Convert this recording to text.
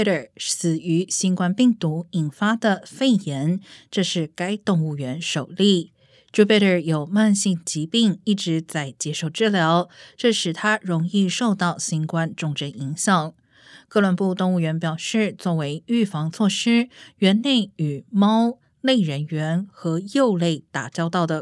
死于新冠病毒引发的肺炎，这是该动物园首例。Jupiter 有慢性疾病，一直在接受治疗，这使他容易受到新冠重症影响。哥伦布动物园表示，作为预防措施，园内与猫。类人员和幼类打交道的